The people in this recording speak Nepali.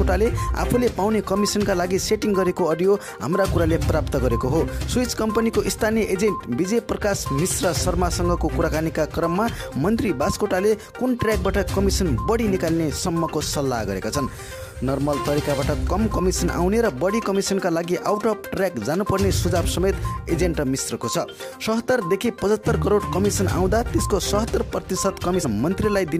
बास्कोटाले आफूले पाउने कमिसनका लागि सेटिङ गरेको अडियो हाम्रा कुराले प्राप्त गरेको हो स्विस कम्पनीको स्थानीय एजेन्ट विजय प्रकाश मिश्र शर्मासँगको कुराकानीका क्रममा मन्त्री बास्कोटाले कुन ट्र्याकबाट कमिसन बढी निकाल्ने सम्मको सल्लाह गरेका छन् नर्मल तरिकाबाट कम कमिसन आउने र बढी कमिसनका लागि आउट अफ ट्र्याक जानुपर्ने सुझाव समेत एजेन्ट मिश्रको छ सहत्तरदेखि पचहत्तर करोड कमिसन आउँदा त्यसको सहत्तर प्रतिशत कमिसन मन्त्रीलाई